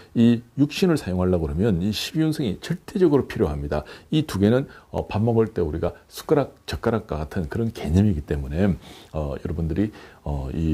이 육신을 사용하려고 그러면 이 12운성이 절대적으로 필요합니다. 이 두 개는 어, 밥 먹을 때 우리가 숟가락, 젓가락과 같은 그런 개념이기 때문에 어, 여러분들이 어, 이